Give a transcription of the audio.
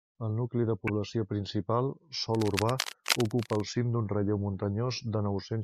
El nucli de població principal, sòl urbà, ocupa el cim d'un relleu muntanyós de nou-cents